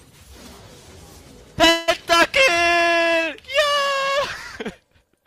Pentakill! Ja!